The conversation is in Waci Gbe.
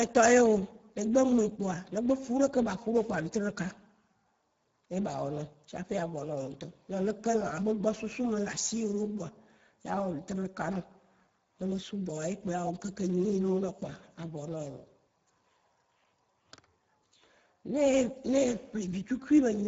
tɔ yéo, né egbé mè kpoa, né egbé ƒu ɖéké ba ƒu ɖo kpoa, wétri ɖeka yé ba wɔ nɔ tsaĎ a vɔ nɔ wo ŋ'tɔ. Né léké lã be gbɔsusume lé asio ɖo kpoa, ya wɔ wétri ɖéka nɔ. Né me sugbɔ, ye kpo awɔ ŋ'keke nyi ɖewo nawo kpoa a vɔ nawo lo. Né. né e ƒlé, vitsukui bé nyio,